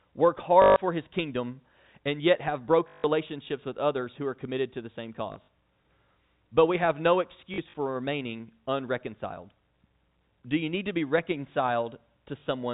work hard for His kingdom, and yet have broken relationships with others who are committed to the same cause. But we have no excuse for remaining unreconciled. Do you need to be reconciled to someone